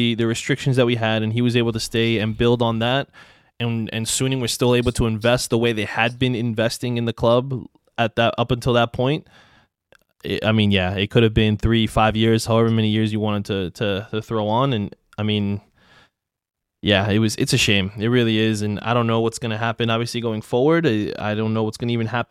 the the restrictions that we had and he was able to stay and build on that, and and Suning was still able to invest the way they had been investing in the club at that up until that point, it, I mean, yeah, it could have been three, five years, however many years you wanted to, to to throw on, and I mean, yeah, it was it's a shame, it really is, and I don't know what's gonna happen. Obviously, going forward, I, I don't know what's gonna even happen